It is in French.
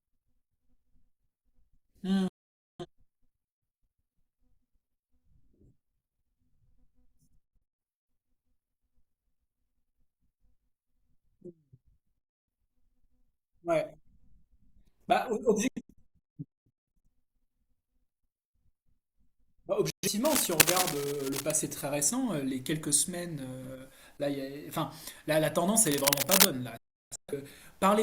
Hmm, ouais. Bah, Bah, objectivement, si on regarde euh, le passé très récent, euh, les quelques semaines, euh, là, il y a- enfin, là, la tendance, elle est vraiment pas bonne. Là, c'est clair que parler